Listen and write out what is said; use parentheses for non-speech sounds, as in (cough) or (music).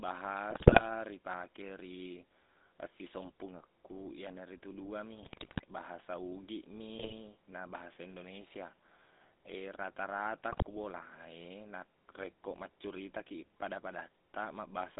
Bahasa ripake ri asisempungeqkuq iyana ritu dua mi bahasa ugiq mi na bahasa indonesia (hesitation) rata-rata ko bola e nak- rekko maccoritakiq pada-padattaq mabbahasa